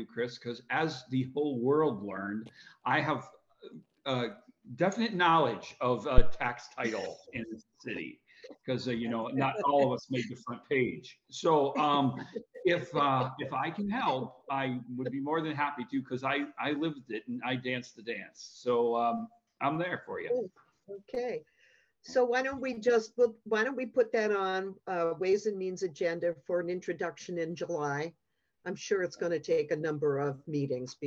Chris, because as the whole world learned, I have uh, definite knowledge of uh, tax title in the city because uh, you know not all of us made the front page. So um, if uh, if I can help, I would be more than happy to because I I lived it and I danced the dance. So um, I'm there for you. Okay. So why don't we just why don't we put that on uh, Ways and Means agenda for an introduction in July? I'm sure it's going to take a number of meetings